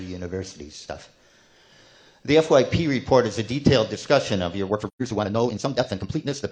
University's stuff. The FYP report is a detailed discussion of your work for readers who want to know in some depth and completeness the